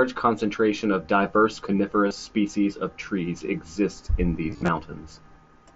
concentration of diverse coniferous species of trees exists in these mountains.